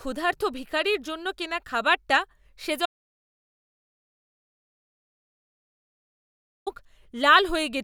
ক্ষুধার্ত ভিখারীর জন্য কেনা খাবারটা সে লাল হয়ে